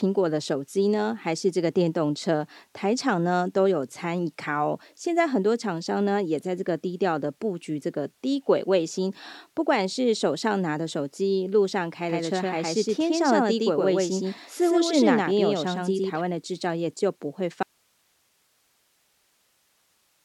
苹果的手机呢，还是这个电动车，台厂呢都有参与卡哦。现在很多厂商呢，也在这个低调的布局这个低轨卫星，不管是手上拿的手机、路上开的车，还是天上的低轨卫星，似乎是哪边有商机，台湾的制造业就不会放